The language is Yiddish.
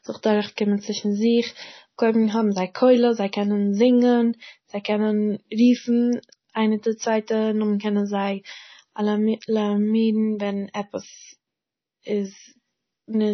זיך דורכקומען צווישן זיך, קודם האבן זיי קולות, זיי קענען זינגען, זיי קענען רופן איינער די צווייטער נאכדעם קענען זיי אלאמ- אלאמירן ווען עפעס איז נישט